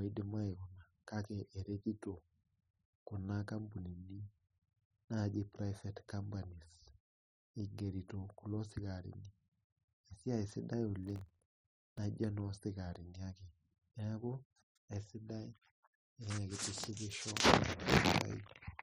oidim kake eretiti kuna ampunini naji private hospital igerito kulo sikarini esiai sidai oleng amu ino enosikarini ake.